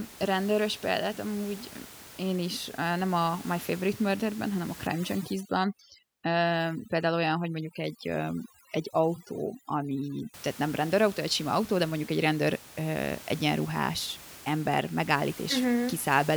rendőrös példát amúgy én is ö, nem a My Favorite Murderben, hanem a Crime Junkies-ban, ö, például olyan, hogy mondjuk egy ö, egy autó, ami, tehát nem rendőrautó, egy sima autó, de mondjuk egy rendőr egyenruhás ember megállít és uh-huh. kiszáll